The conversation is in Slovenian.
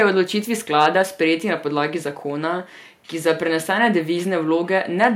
odločitvi sklada, sprejeti na podlagi zakona, ki za prenesene devizne vloge ne